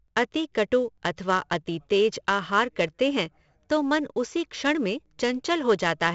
अति कटु अथवा अति तेज आहार करते हैं तो मन उसी क्षण में चञ्चल हो जाता